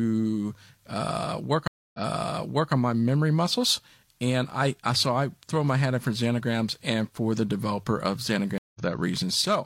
to uh, work on my memory muscles. And I, I so I throw my hat in for Xanagrams and for the developer of Xanagram that reason. So